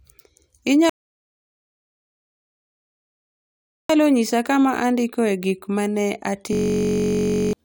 Inyalo nyisa kama andikoe gik ma ne atimo?